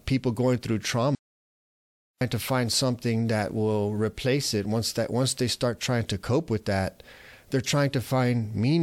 people going through trauma to find something that will replace it once that once they start trying to cope with that they're trying to find